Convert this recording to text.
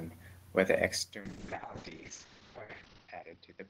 where the externalities are added to the